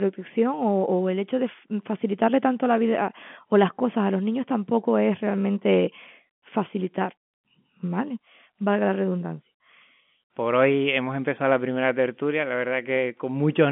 sobreproducción o el hecho de facilitarle tanto la vida o las cosas a los niños tampoco es realmente facilitar, ¿vale? Valga la redundancia. Por hoy hemos empezado la primera tertulia, la verdad que con muchos